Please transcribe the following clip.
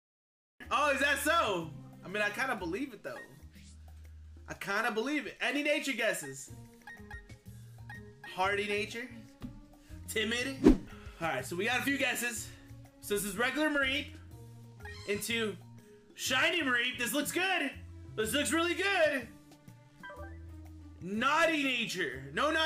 Oh, is that so? I mean, I kind of believe it though. I kind of believe it. Any nature guesses? Hardy nature? Timid? All right, so we got a few guesses. So this is regular Mareep into shiny Mareep. This looks good. This looks really good. Naughty nature. No naughty